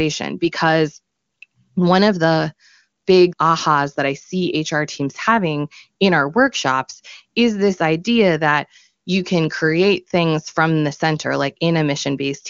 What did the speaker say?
because one of the big ahas that I see HR teams having in our workshops is this idea that you can create things from the center, like in a mission based